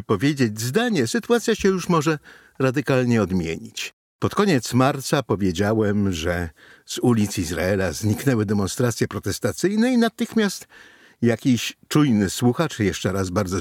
wypowiedzieć zdanie, sytuacja się już może radykalnie odmienić. Pod koniec marca powiedziałem, że z ulic Izraela zniknęły demonstracje protestacyjne i natychmiast jakiś czujny słuchacz, jeszcze raz bardzo